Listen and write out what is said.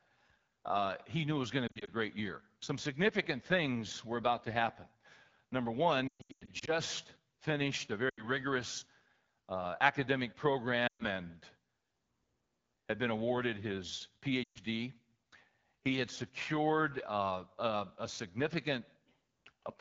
uh, he knew it was going to be a great year. Some significant things were about to happen. Number one, he had just finished a very rigorous uh, academic program and had been awarded his PhD. He had secured uh, a, a significant